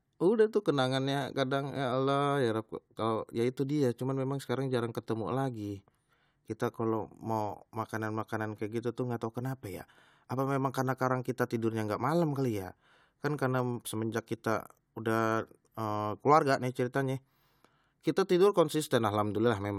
udah tu kenangannya kadang ya allah ya rabb, kalau ya itu die cuman memang sekarang jarang ketemu lagi, kita kalau mau makanan-makanan kayak gitu tuh nggak tahu kenapa ya apa memang karena karang kita tidurnya nggak malam kali ya, kan karena semenjak kita udah keluarga nih ceritanye, kita tidur konsisten alhamdulillah memang